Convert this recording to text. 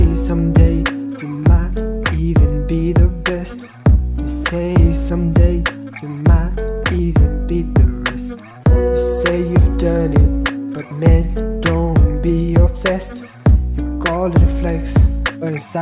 someday you might even be the best. You say all reflects but inside